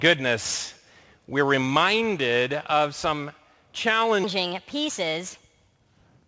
goodness, we're reminded of some challenging pieces.